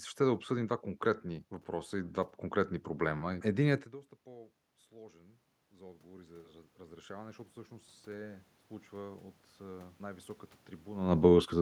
ще да обсъдим два конкретни въпроса и два конкретни проблема. Единият е доста по-сложен за отговори за разрешаване, защото всъщност се случва от най-високата трибуна на българската